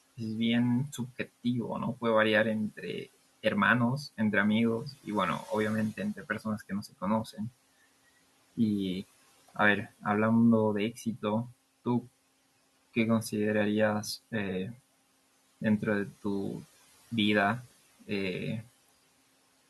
es bien subjetivo, ¿no? Puede variar entre hermanos, entre amigos y bueno, obviamente entre personas que no se conocen. Y, a ver, hablando de éxito, ¿tú qué considerarías eh, dentro de tu vida? eh,